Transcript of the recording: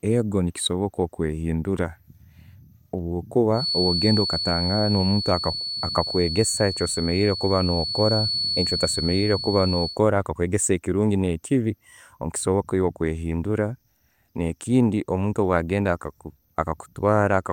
ego nikisoboka okweyindura, habwokuba obwogenda okatangana omuntu akakwegesa kyosemerirwe kuba no'kora, na'kyotasemerirwe kuba no kora, akakwegesa ekirungi ne'kibi, ne kisoboka okweyindura. Nekindi, omuntu bwagenda akakutwara